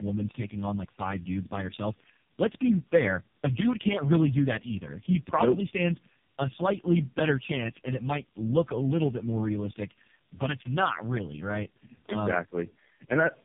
woman's taking on like five dudes by herself let's be fair, a dude can't really do that either. He probably nope. stands a slightly better chance and it might look a little bit more realistic, but it's not really, right? Um, exactly. Um, and I